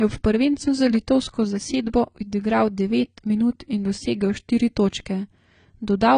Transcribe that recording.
je ob prvencu za litovsko zasedbo odigral devet minut in dosegel štiri točke, dodal